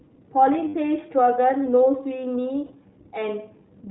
Paulin Tay Straughan Low Siew Nghee and